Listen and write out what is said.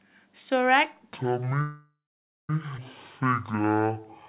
Xorex Tommy Hilfiger